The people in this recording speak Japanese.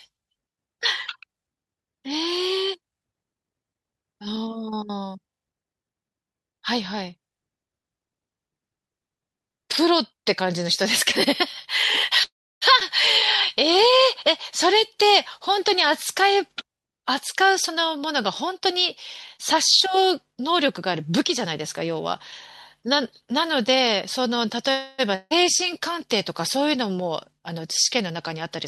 ええー、あーはいはい。プロって感じの人ですかね。えええ、それって本当に扱い、扱うそのものが本当に殺傷能力がある武器じゃないですか、要は。な、なので、その、例えば精神鑑定とかそういうのも、あの、試験の中にあったり